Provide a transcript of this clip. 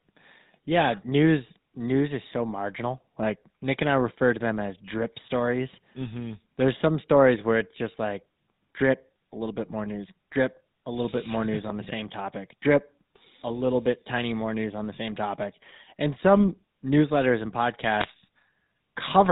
Yeah. News news is so marginal. Like Nick and I refer to them as drip stories. Mm-hmm. There's some stories where it's just like drip a little bit more news, drip a little bit more news on the same topic, drip a little bit tiny more news on the same topic, and some newsletters and podcasts cover